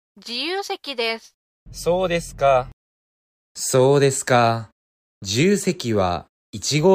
自由席です。そうですか。そうですか。自由席は1号